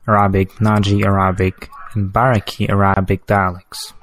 Arabic, Najdi Arabic and Bareqi Arabic dialects.